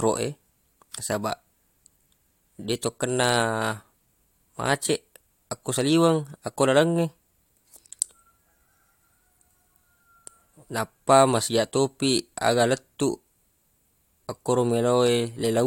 e nasabaq deq to kenna maceq akko saliweng akko lalengnge nappa masijaq topi aga lettuq akkoro melo e le